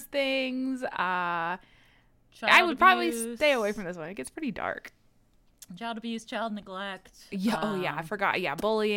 things, uh, Child I would abuse. probably stay away from this one. It gets pretty dark. Child abuse, child neglect. Yeah. Um, oh yeah, I um, forgot. Yeah, bullying.